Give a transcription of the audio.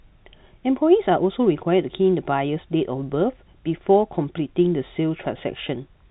employees are also required to key in the buyer's date of birth before completing the sale transaction